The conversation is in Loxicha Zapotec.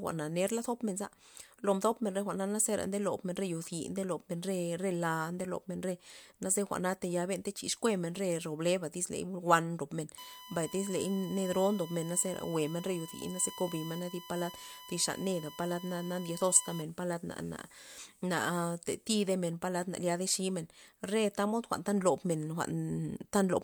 jwa'na ner la zop men za lo mtop re jwa'na na zera nde lobmen re yo yi nde lob mne re re la nde lob men re naze jwa'na tayal nde chix jwe'mena ro bebla tyz ley jwa'n ndob men mbay tyz ley ned ro ndob mena zera jwe'mena re yoziy ze kubimena zi palad thi zan neka palad na na ndyen zosta men palad na na tatidi men palad na liadey ximen re jwa'n tamod nlob jwa'n ta nlob